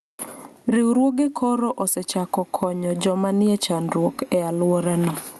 Riwruoge koro osechako konyo joma nie chandruok e alworano.